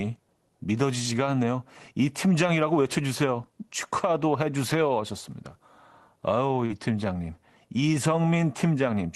믿어지지가 않네요. 이 팀장이라고 외쳐주세요. 축하도 해주세요. 하셨습니다. 아우, 이 팀장님. 이성민 팀장님